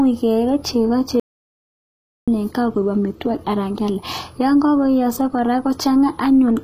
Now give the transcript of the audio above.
much kelu chego ako yakaiyo komuch kealda